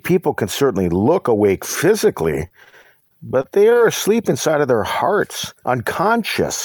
people can certainly look awake physically, but they are asleep inside of their hearts, unconscious